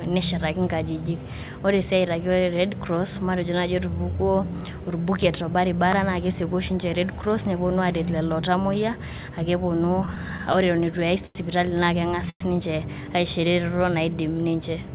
eshetaki nkajijik, ore sii peyie epuku orbuket lorbaribara na kesieku ninche red cross neponu aret lolo tamoyia ore eton eitu eyai sipitali naa keng`as aisho eretoto naidim ninche